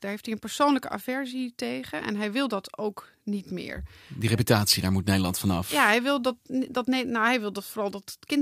Daar heeft hij een persoonlijke aversie tegen en hij wil dat ook niet meer. Die reputatie, daar moet Nederland vanaf. Ja, hij wil dat, dat, nou, hij wil dat vooral dat